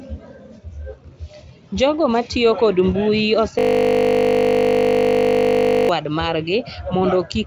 Jogo matiyo kod mbui osemi paswod margi mondo kik